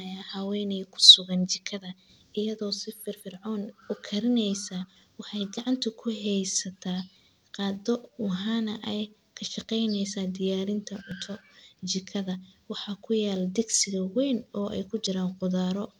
cunto lagu daro si ay u noqoto mid macaan oo dhadhan leh, waxaana loo diyaariyaa iyadoo la adeegsado maaddooyin fudud sida sonkor, biyo, iyo mararka qaar liin, malab, ama